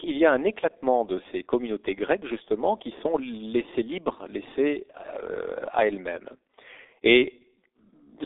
il y a un éclatement de ces communautés grecques, justement, qui sont laissées libres, laissées euh, à elles-mêmes. Et